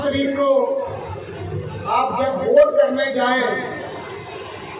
तारीख को आप जब वोट करने जाए